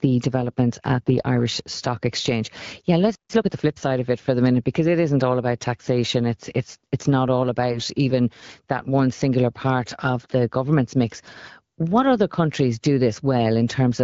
the developments at the Irish Stock Exchange. Yeah, let's look at the flip side of it for the minute because it isn't all about taxation. It's it's it's not all about even that one singular part of the government's mix. What other countries do this well in terms